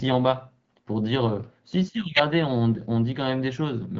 en bas, pour dire, euh, si, si, regardez, on, on dit quand même des choses. Mais